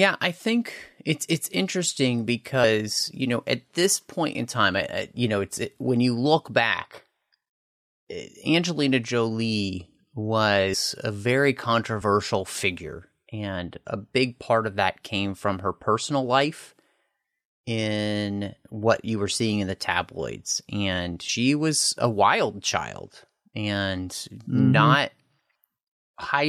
Yeah, I think it's it's interesting because you know at this point in time, I, I, you know it's it, when you look back, eh, Angelina Jolie was a very controversial figure. And a big part of that came from her personal life in what you were seeing in the tabloids. And she was a wild child and mm-hmm. not hiding